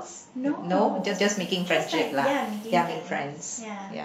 no just like ya I'm making friends ya